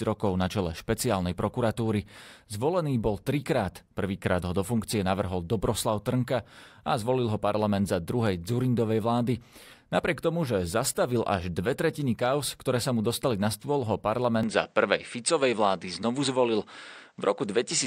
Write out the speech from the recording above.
rokov na čele špeciálnej prokuratúry. Zvolený bol trikrát, prvýkrát ho do funkcie navrhol Dobroslav Trnka a zvolil ho parlament za druhej Dzurindovej vlády. Napriek tomu, že zastavil až dve tretiny kaos, ktoré sa mu dostali na stôl, ho parlament za prvej Ficovej vlády znovu zvolil. V roku 2011